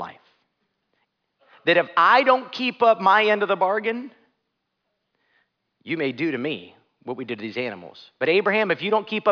life. That if I don't keep up my end of the bargain, you may do to me what we did to these animals. But Abraham, if you don't keep